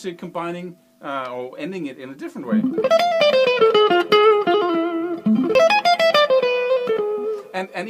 to combining uh, or ending it in a different way. And, and